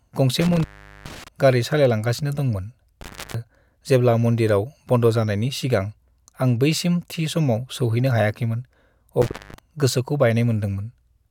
गंसे गारि सालायलांगासिनो दंमोन जेब्ला मन्दिराव बन्द' जानायनि सिगां आं बैसिम थि समाव सौहैनो हायाखैमोन गोसोखौ बायनाय मोनदोंमोन।